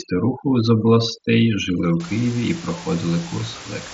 Руху з областей жили у Києві і проходили курс лекцій.